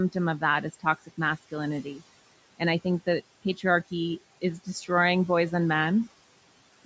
symptom of that is toxic masculinity. And I think that patriarchy is destroying boys and men,